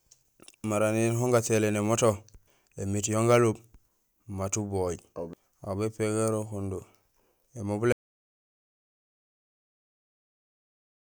Mara néni hon gatéhiléén émoto, émiit yon galub, maat ubooj, aw bépégoro hondo. Ēmobiléét néni